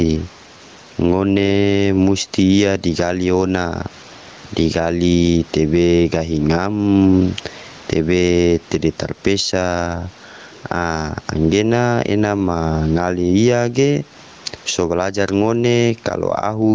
ngone musti iya digali ona, digali tebe gahi ngamm, tebe tede tarpesa, aa anggena ena ma ngale iya ge so belajar ngone kalo ahu